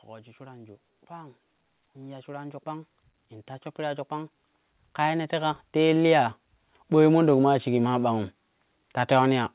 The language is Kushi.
ƙoƙo shuranju kpang in ya shuranju kpang, in tashsho piraju kpang ka ye ne teka te ye hiya ɓooi manɗok ma shiji maa ɓangum ta tewani ya